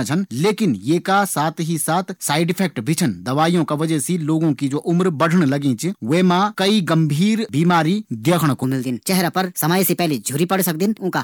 छन। लेकिन येका कुछ साइड इफ़ेक्ट भी छन। दवाईयों की वजह से लोगों की जु उम्र बढ़णा लगी च, वै मा कई गंभीर बीमारी देखणा कू मिलदिन। चेहरा पर समय से पैली झूर्री पड़ सकदिन। लोगों की